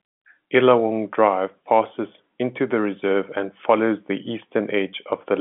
Illawong Drive passes into the reserve and follows the eastern edge of the